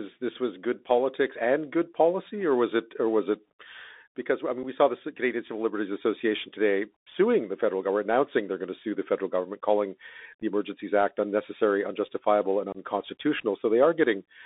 is this was good politics and good policy, or was it or was it because I mean, we saw the Canadian Civil Liberties Association today suing the federal government, announcing they're going to sue the federal government, calling the Emergencies Act unnecessary, unjustifiable, and unconstitutional. So they are getting